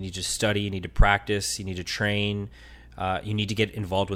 need to study. You need to practice. You need to train. Uh, you need to get involved with